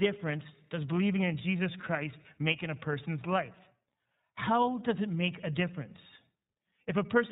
difference does believing in Jesus Christ make in a person's life? How does it make a difference? If a person